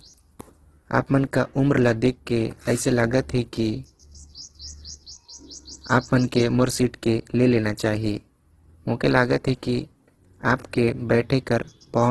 आप मन के उम्र के देख के लागत। हवे की आप मन ला सीट के बहुत